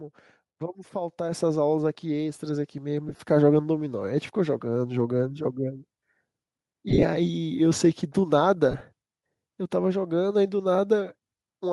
vamos faltar essas aulas aqui extras aqui mesmo e ficar jogando dominó. Aí a gente ficou jogando, jogando, jogando. E aí eu sei que do nada, eu tava jogando, aí do nada uma